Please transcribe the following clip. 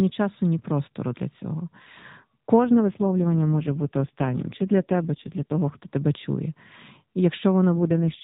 ні часу, ні простору для цього. Кожне висловлювання може бути останнім, чи для тебе, чи для того, хто тебе чує. І якщо воно буде